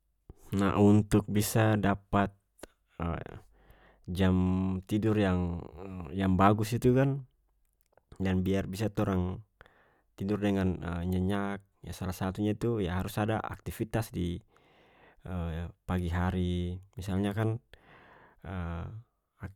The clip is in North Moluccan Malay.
Nah untuk bisa dapat jam tidur yang-yang bagus itu kan dan biar bisa torang tidor dengan nyenyak yah salah satunya itu ya harus ada aktifitas di pagi hari misalnya kan